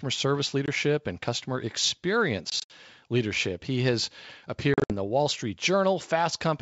service leadership, and customer experience leadership. He has appeared in the Wall Street Journal, Fast Company,